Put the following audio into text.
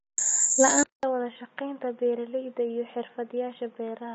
La'aanta wada shaqaynta beeralayda iyo xirfadlayaasha beeraha.